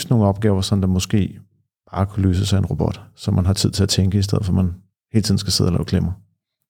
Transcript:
nogle opgaver, som der måske bare kunne løses af en robot, så man har tid til at tænke, i stedet for at man hele tiden skal sidde og lave klemmer.